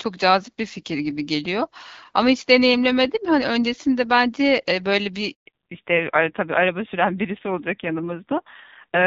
Çok cazip bir fikir gibi geliyor. Ama hiç deneyimlemedim. Hani öncesinde bence e, böyle bir işte ara, tabii araba süren birisi olacak yanımızda.